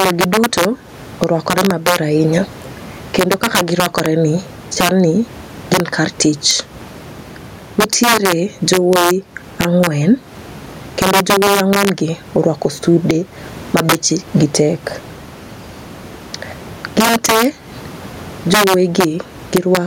gi duto orwakore maber ahinya kendo kaka girwakore ni chal ni gin kar tich. Nitiere jowuoyi ang'wen kendo jowuoyi ang'wen gi orwako sude ma bechgi tek. Gin te jowuoyi gi girwako